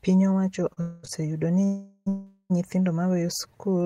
Piny owacho oseyudo ni nyithindo maweyo skul